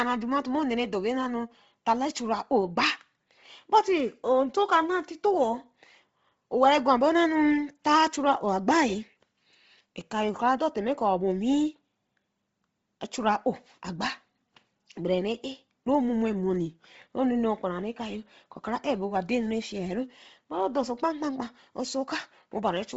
arr jima tro oneh dor bor naani taele achuri ‘o’ agba buty to aka naa tito owa gwa ɛbo otae achu ‘o’ agba-ɛh ɛka kra dor tima kɔ̃ a’ oh bor owi chuwa ‘o’ agba gbere-a-ro momo monẽ ro nene okporoh ɛka-oh ka kra ɛbo oka dae enu afiu-ɛh ma so dorso kpakpa kpa wo sẽ oka we ba-ɛh ehu